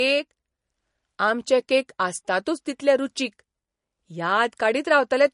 Cake? आमचे cake आसतातूच तितले रुचीक. याद काडीत रावतले